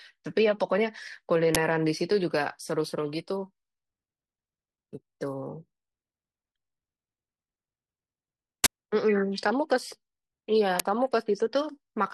tapi ya pokoknya kulineran di situ juga seru-seru gitu gitu Mm-mm. kamu ke iya kamu ke situ tuh